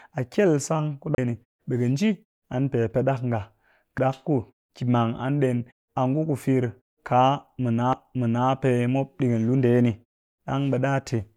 a kyel sang ku ɗak ndee ni ɓe ƙɨ nji an pe pɨ ɗak nga ɗak ku ki mang an ɗen a ngu ku fir kaa mu nna pee mop ɗigin lu ndee ni. Ɗang ɓe ɗa te